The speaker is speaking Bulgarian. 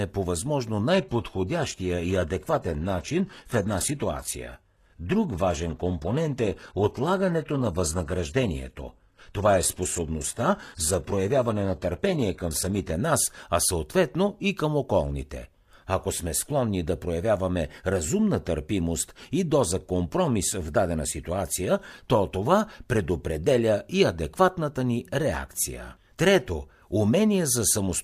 по възможно най-подходящия и адекватен начин в една ситуация. Друг важен компонент е отлагането на възнаграждението. Това е способността за проявяване на търпение към самите нас, а съответно и към околните – ако сме склонни да проявяваме разумна търпимост и доза компромис в дадена ситуация, то това предопределя и адекватната ни реакция. Трето, умение за